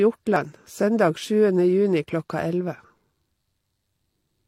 Hjortland , søndag 7. juni kl. 11.